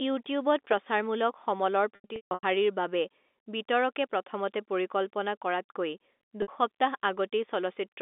ইউটিউবত প্ৰচাৰমূলক সমলৰ প্ৰতি সঁহাৰিৰ বাবে বিতৰকে প্ৰথমতে পৰিকল্পনা কৰাতকৈ দুসপ্তাহ আগতেই চলচ্চিত্ৰখনৰ